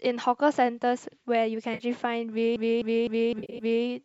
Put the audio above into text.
in hawker centers where you can actually find very